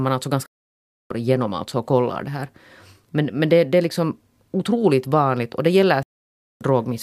man alltså ganska går igenom alltså och kollar det här. Men, men det, det är liksom otroligt vanligt och det gäller